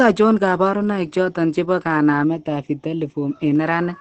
achon kabarunaik choton chebo kanamet ab vitelliform en neranik